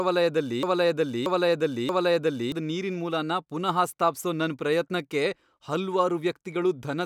ನೀರಿನ್ಮೂಲನ ಪುನಃ ಸ್ಥಾಪ್ಸೋ ನನ್ ಪ್ರಯತ್ನಕ್ಕೆ ಹಲ್ವಾರು ವ್ಯಕ್ತಿಗಳು